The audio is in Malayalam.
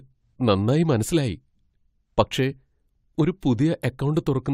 നന്നായി മനസ്സിലായി. പക്ഷെ, ഒരു പുതിയ അക്കൗണ്ട് തുറക്കുന്നതിൽ